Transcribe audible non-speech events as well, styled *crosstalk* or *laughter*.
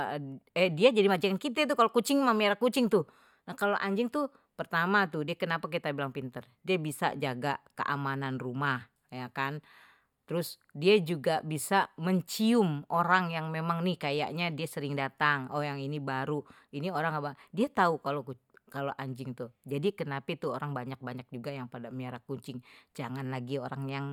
jadi mancing kita itu kalau kucing sama merah kucing tuh nah kalau anjing tuh pertama tuh dia kenapa kita bilang pintar dia bisa jaga, keamanan rumah ya kan terus dia juga bisa mencium orang yang memang nih kayaknya die sering dating, oh yang ini baru *unintelligible* dia tahu kalau anjing tuh jadi kenapi tuh orang banyak-banyak juga yang pada miara kucing, jangan lagi orang yang